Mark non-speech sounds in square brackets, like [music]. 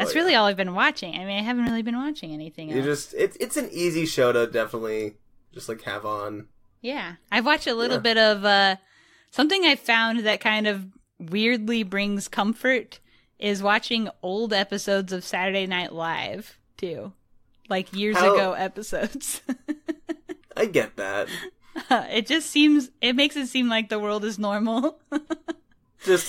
That's oh, really all I've been watching. I mean, I haven't really been watching anything. You just it's it's an easy show to definitely just like have on. Yeah, I've watched a little yeah. bit of uh, something I found that kind of weirdly brings comfort is watching old episodes of Saturday Night Live too, like years How? ago episodes. [laughs] I get that. Uh, it just seems it makes it seem like the world is normal. [laughs] just